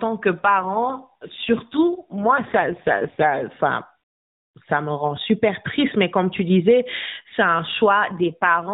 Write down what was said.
tant que parent, surtout moi, ça, ça, ça, enfin. Ça me rend super triste, mais comme tu disais, c'est un choix des parents.